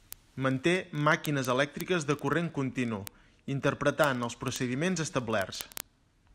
Manté màquines elèctriques de corrent continu, interpretant els procediments establerts.